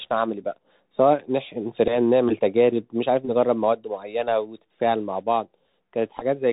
عملي بقى سواء نحقن فئران نعمل تجارب مش عارف نجرب مواد معينه وتتفاعل مع بعض كانت حاجات زي